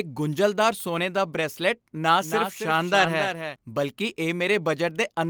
ਗੁੰਝਲਦਾਰ ਸੋਨੇ ਦਾ ਬਰੇਸਲੇਟ ਨਾ ਸਿਰਫ ਸ਼ਾਨਦਾਰ ਹੈ, ਬਲਕਿ ਇਹ ਮੇਰੇ ਬਜਟ ਦੇ